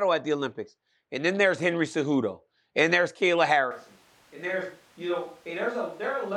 at the Olympics. And then there's Henry Cejudo. And there's Kayla Harrison. And there's, you know, hey, there's a there are